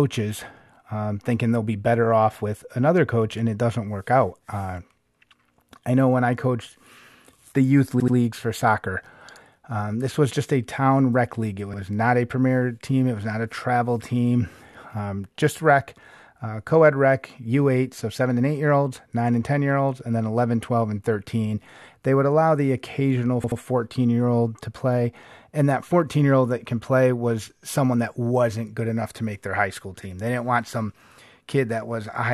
coaches um, thinking they'll be better off with another coach, and it doesn't work out. Uh, I know when I coached the youth leagues for soccer. Um, this was just a town rec league. It was not a premier team. It was not a travel team. Um, just rec, uh, co ed rec, U8, so 7 and 8 year olds, 9 and 10 year olds, and then 11, 12, and 13. They would allow the occasional 14 year old to play, and that 14 year old that can play was someone that wasn't good enough to make their high school team. They didn't want some kid that was a high